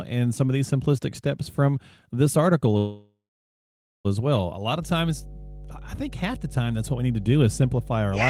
and some of these simplistic steps from this article as well. A lot of times, I think half the time, that's what we need to do is simplify our yeah. life. Yeah. My my